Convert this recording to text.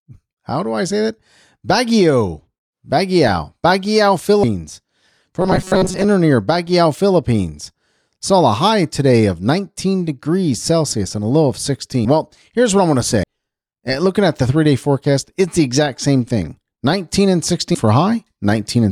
how do I say that? Baguio, Baguio, Baguio, Philippines. For my friends in or near Baguio, Philippines. Saw a high today of 19 degrees Celsius and a low of 16. Well, here's what I am going to say. Eh, looking at the three day forecast, it's the exact same thing 19 and 16 for high, 19 and